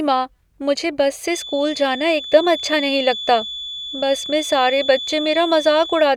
माँ, मुझे बस से स्कूल जाना एकदम अच्छा नहीं लगता। बस में सारे बच्चे मेरा मज़ाक उड़ाते